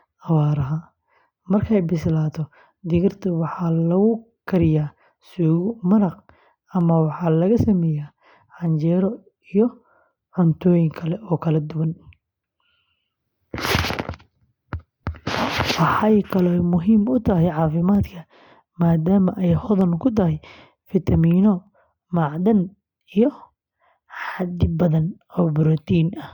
abaaraha. Markay bislaato, digirta waxaa lagu kariyaa suugo, maraq, ama waxaa laga sameeyaa canjeelo iyo cuntooyin kale oo kala duwan. Waxay kaloo muhiim u tahay caafimaadka, maadaama ay hodan ku tahay fiitamiinno, macdan, iyo xaddi badan oo borotiin ah.